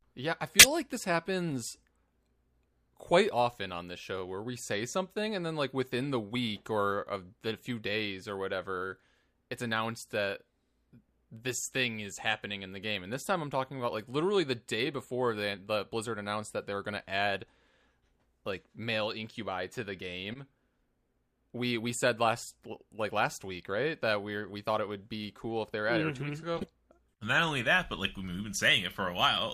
Yeah, I feel like this happens quite often on this show where we say something and then like within the week or of the few days or whatever, it's announced that this thing is happening in the game. And this time I'm talking about like literally the day before the, the Blizzard announced that they were going to add like male incubi to the game. We we said last like last week, right? That we we thought it would be cool if they were added mm-hmm. or 2 weeks mm-hmm. ago. And not only that, but like we've been saying it for a while.